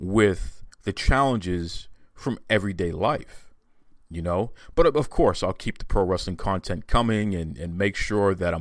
with the challenges from everyday life, you know? But of course, I'll keep the pro wrestling content coming and, and make sure that I'm,